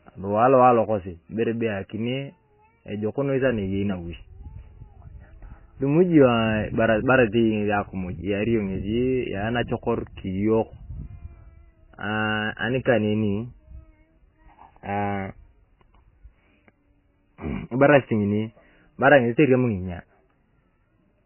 sua alokosi, ibere be akinee ejok nai eyeinawi, imuji yong baraa toyei ng’esi akimuj, iyaari yong ng’esi nachok kori kiyal naa ani kaneni. Aaah mmh ibarasit ng'oni, baraa ng’esi taany ng'inyaa.